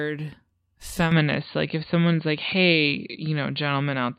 word feminist like if someone's like hey you know gentlemen out